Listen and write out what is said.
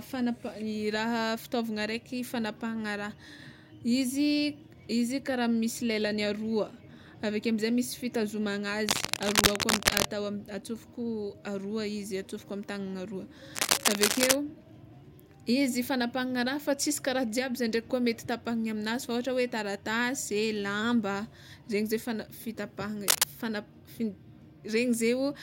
fanapa- raha fitaovagna raiky fagnapahagna raha, izy izy kara misy lelany aroa aveke amizay misy fitazomagna azy aroa koa atao amy atsofoko aroa izy atsofoko amy tagnagna aroa, avekeo izy fagnapahagna raha fa tsy izy kara jiaby zay ndray koa mety tapahigny aminazy, fa ohatra hoe taratasy, lamba, regny zao fana- fitapahan- fagna- fi- regny zeo